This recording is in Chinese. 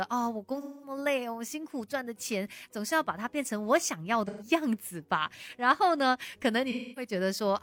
哦，我工么累，我辛苦赚的钱总是要把它变成我想要的样子吧。然后呢，可能你觉得说